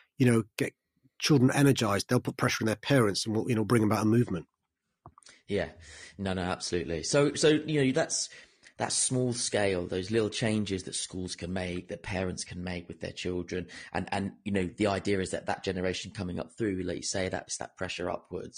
you know, get children energized, they'll put pressure on their parents, and we'll you know bring about a movement. Yeah, no, no, absolutely. So so you know that's that small scale, those little changes that schools can make, that parents can make with their children, and and you know the idea is that that generation coming up through, like you say, that's that pressure upwards.